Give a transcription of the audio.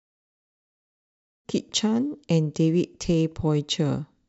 Zai Kuning Kit Chan and David Tay Poey Cher